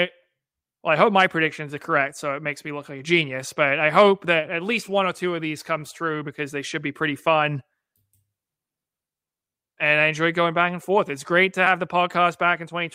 well, I hope my predictions are correct, so it makes me look like a genius. But I hope that at least one or two of these comes true because they should be pretty fun and I enjoy going back and forth. It's great to have the podcast back in